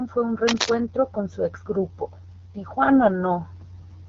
fue un reencuentro con su ex-grupo Tijuana No!